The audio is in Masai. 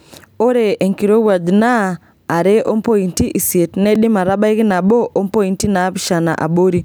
Ore enkirowuaj naa are ompointi isiet neidim atabaiki nabo ompointi naapishana abori